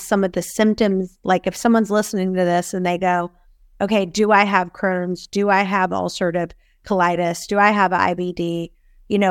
some of the symptoms. Like if someone's listening to this and they go, okay, do I have Crohn's? Do I have ulcerative colitis? Do I have IBD? You know,